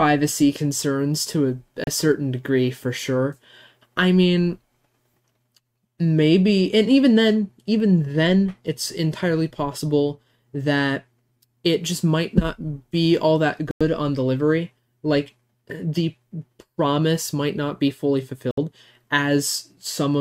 privacy concerns to a, a certain degree for sure. I mean, maybe, and even then, even then, it's entirely possible that it just might not be all that good on delivery. Like, the promise might not be fully fulfilled as some